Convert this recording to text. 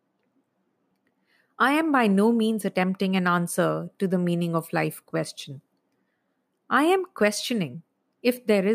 I am by no means attempting an answer to the meaning of life question. I am questioning if there